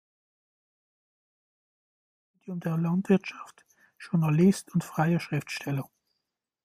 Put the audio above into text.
Der Kaufmannssohn wurde nach einem Studium der Landwirtschaft Journalist und freier Schriftsteller.